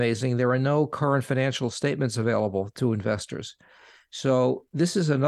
amazing, there are no current financial statements available to investors. So, this is